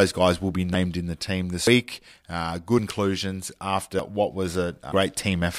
those guys will be named in the team this week. Uh, good inclusions after what was a, great team effort